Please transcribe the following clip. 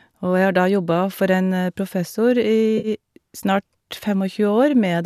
Og jeg har da jobba for en professor i snart fem og tjue år, med